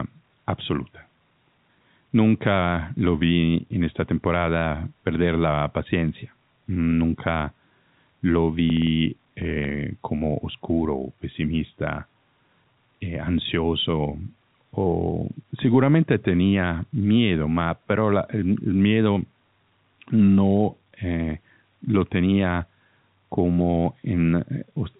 absoluta. Nunca lo vi en esta temporada perder la paciencia. Nunca lo vi eh, como oscuro, pesimista, eh, ansioso, o seguramente tenía miedo, pero el, miedo no eh, lo tenía como, en,